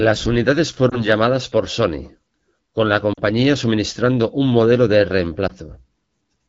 Las unidades fueron llamadas por Sony, con la compañía suministrando un modelo de reemplazo.